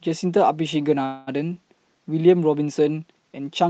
Jacintha Abisheganaden William Robinson and Chan